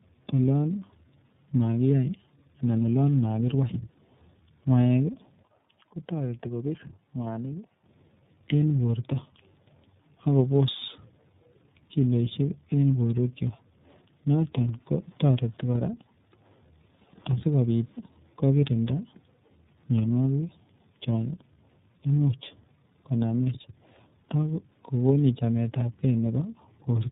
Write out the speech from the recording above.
olon makiyai anan olon makirwai. Kotoreti kopir mwaniken porymta akopos kiloinik eng porwekchok. Noton kotoreti kora asi kokirinda mianwagik che imuch konamech ak kikinech chametapkei nebo porta.